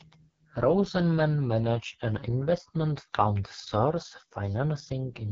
Rosenman managed an investment fund, Source Financing